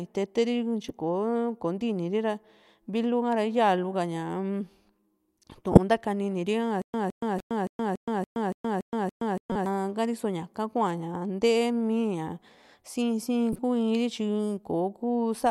teteri tyi ko kontiniri ra vilu ka´ra yaa luka ñaa Tu'un ntakanini ri a ñaka kua´ña ntee mii ña sìin sìin kuu iiri tyi koku